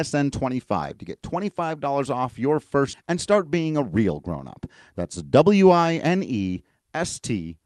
BSN25 to get $25 off your first and start being a real grown up. That's W I N E S T